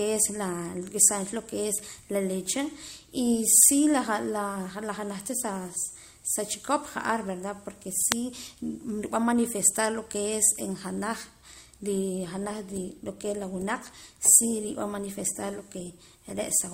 es la risaan cha la lecha y sí la janaj janaj sa chikop ja'ar verda porque sí rib'an manifestar lo que es en janaj janaj winaq sí rib'an manifestar lo que re' sa